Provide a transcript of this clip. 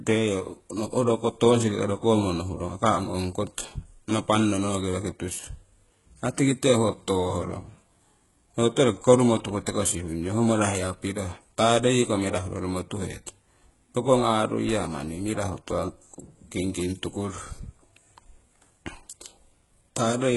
leo oroko toosiki orokomo no'rong akai ong ongkoto, napanno nokiroki tushu. Aii tikite ho toohrong ho koto roki korummo tuku sihung yong ho mara hia pirohah taroyii ko mirahu roromo tuhetong pookong aaruiya manni mirahu tuuhah kingking tukuru taroyii